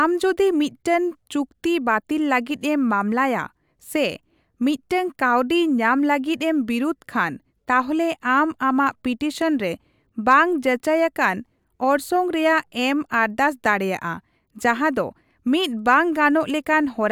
ᱟᱢ ᱡᱩᱫᱤ ᱢᱤᱫᱴᱟᱝ ᱪᱩᱠᱛᱤ ᱵᱟᱹᱛᱤᱞ ᱞᱟᱹᱜᱤᱫ ᱮᱢ ᱢᱟᱢᱞᱟᱭᱟ ᱥᱮ ᱢᱤᱫᱴᱟᱝ ᱠᱟᱹᱣᱰᱤ ᱧᱟᱢ ᱞᱟᱹᱜᱤᱫ ᱮᱢ ᱵᱤᱨᱩᱫᱷ ᱠᱷᱟᱱ, ᱛᱟᱦᱚᱞᱮ ᱟᱢ ᱟᱢᱟᱜ ᱯᱤᱴᱤᱥᱚᱱ ᱨᱮ ᱵᱟᱝ ᱡᱟᱪᱟᱭ ᱟᱠᱟᱱ ᱚᱨᱥᱚᱝ ᱨᱮᱭᱟᱜᱼᱮᱢ ᱟᱨᱫᱟᱥ ᱫᱟᱲᱮᱭᱟᱜᱼᱟ, ᱡᱟᱸᱦᱟ ᱫᱚ ᱢᱤᱫ ᱵᱟᱝ ᱜᱟᱱᱚᱜ ᱞᱮᱠᱟᱱ ᱦᱚᱨᱟ